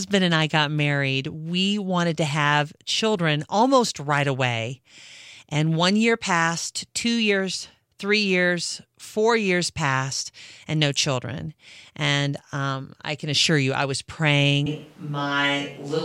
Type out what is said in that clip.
husband and I got married, we wanted to have children almost right away. And one year passed, two years three years, four years passed, and no children. And um, I can assure you, I was praying my little